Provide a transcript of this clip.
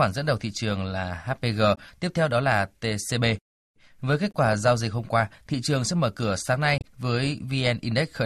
khoản dẫn đầu thị trường là HPG, tiếp theo đó là TCB. Với kết quả giao dịch hôm qua, thị trường sẽ mở cửa sáng nay với VN Index khởi